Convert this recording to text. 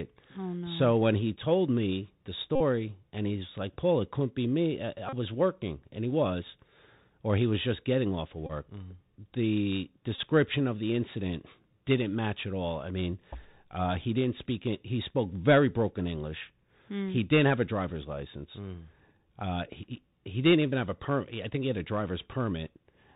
it. Oh, no. So when he told me the story, and he's like, "Paul, it couldn't be me. I, I, was working," and he was, or he was just getting off of work. Mm-hmm. The description of the incident didn't match at all. I mean, uh, he didn't speak. In, he spoke very broken English. Mm. He didn't have a driver's license. Mm. Uh, he he didn't even have a permit. I think he had a driver's permit.